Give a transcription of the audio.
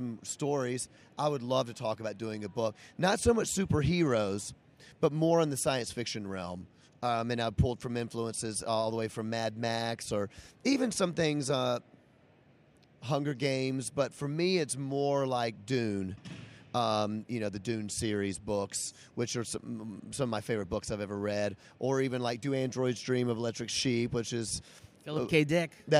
some stories. I would love to talk about doing a book. Not so much superheroes, but more in the science fiction realm. Um, and I pulled from influences all the way from Mad Max or even some things, uh, Hunger Games. But for me, it's more like Dune. Um, you know, the Dune series books, which are some, mm, some of my favorite books I've ever read, or even like Do Androids Dream of Electric Sheep, which is Philip oh, K. Dick.